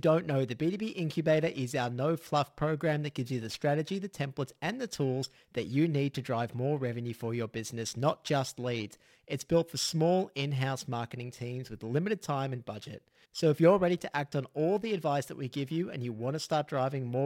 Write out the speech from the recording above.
don't know, the B2B Incubator is our no fluff program that gives you the strategy, the templates, and the tools that you need to drive more revenue for your business, not just leads. It's built for small in house marketing teams with limited time and budget. So if you're ready to act on all the advice that we give you and you want to start driving more